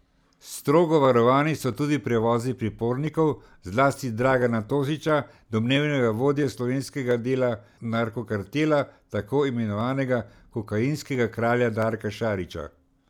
Strogo varovani so tudi prevozi pripornikov, zlasti Dragana Tošića, domnevnega vodje slovenskega dela narkokartela tako imenovanega kokainskega kralja Darka Šarića.